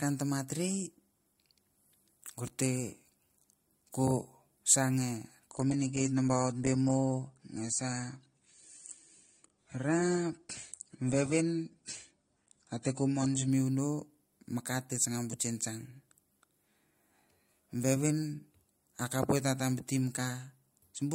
ken tamat rei, gor te ko san nge communication nambaut be mo, nge sa ra vevin a te ko mon simi vono mi ka te tsanga bu tsentsang vevin akapoit va ta biti mi ka simbu